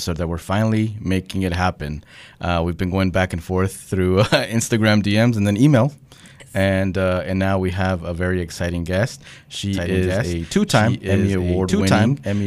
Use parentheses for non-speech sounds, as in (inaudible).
that we're finally making it happen. Uh, we've been going back and forth through (laughs) uh, Instagram DMs and then email. And, uh, and now we have a very exciting guest. She is a two time Emmy Award winning